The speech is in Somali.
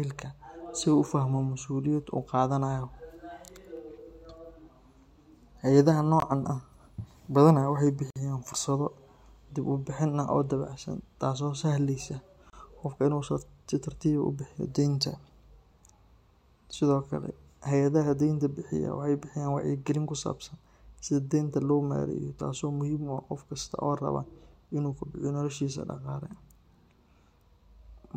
si uu u fahmo masuuliyadda uu qaadanayo. Hay’adaha noocan ah badanaa waxay bixiyaan fursado dib u bixin ah oo dabacsan, taasoo u sahlaysa qofka inuu si tartiib ah u bixiyo deynta. Sidoo kale, hay’adaha deynta bixiya waxay bixiyaan wacyigelin ku saabsan sida deynta loo maareeyo, taas oo muhiim u ah qof kasta oo raba inuu kobciyo noloshiisa dhaqaale.